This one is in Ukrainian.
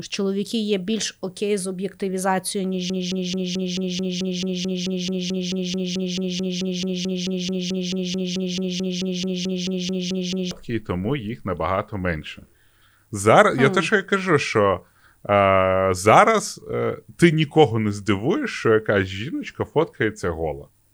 чоловіки є більш окей з об'єктивізацією, ніж фотки, і тому їх набагато менше. Зараз mm. я теж кажу, що е, зараз е, ти нікого не здивуєш, що якась жіночка фоткається гола.